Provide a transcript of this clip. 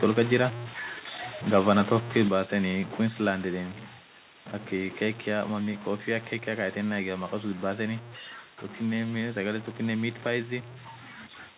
wol kasjira governor toki baseni qusland yedheni akhii kekia kofia kekia kayethenan makhaaa suun itbaseni tokinen sagale tokinen meat faizi